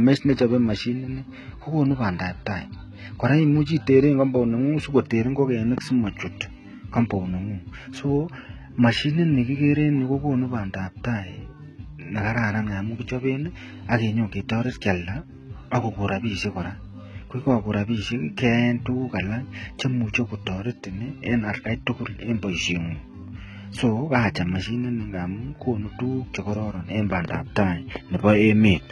mesh nechobe moshini nii kokonu bandab taii, koraa imuche iteren comound nengug sikoter ing'okenik simochut compound nengung, so mashinini kikere en yuu ko konuu bandab taii nekararan amun kichoben ak inyokialda ak kokoo rabishek kora, ko yekoko rabishek keyaen tukuk alak chemuche kotoretin en atkai tukul en boishengung, so kaacham mashinini amun konu tukuk chekororon en bandab taai nebo emet.